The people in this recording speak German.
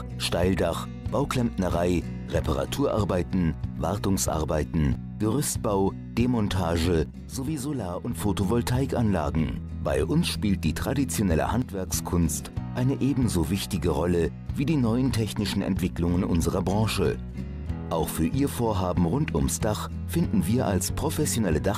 Steildach, Bauklempnerei, Reparaturarbeiten, Wartungsarbeiten, Gerüstbau, Demontage sowie Solar- und Photovoltaikanlagen. Bei uns spielt die traditionelle Handwerkskunst eine ebenso wichtige Rolle wie die neuen technischen Entwicklungen unserer Branche. Auch für Ihr Vorhaben rund ums Dach finden wir als professionelle